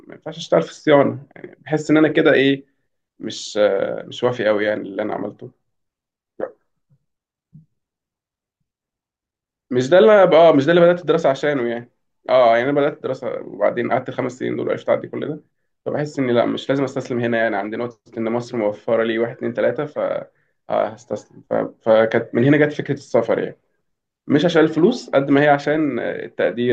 ما ينفعش أشتغل في الصيانة يعني بحس إن أنا كده إيه مش آه، مش وافي قوي يعني اللي أنا عملته مش ده اللي انا اه مش ده اللي بدات الدراسه عشانه يعني اه يعني انا بدات الدراسه وبعدين قعدت خمس سنين دول عشت اعدي كل ده فبحس ان لا مش لازم استسلم هنا يعني عند نقطه ان مصر موفره لي واحد اتنين تلاته ف آه هستسلم ف... فكانت من هنا جت فكره السفر يعني مش عشان الفلوس قد ما هي عشان آه، التقدير